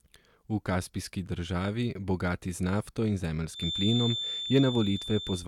V kaspijski državi, bogati z nafto in zemeljskim plinom, je na volitve